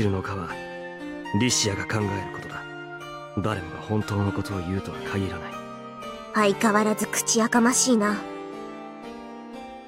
るのかは、リシアが考えることだ。誰もが本当のことを言うとは限らない。相変わらず口やかましいな。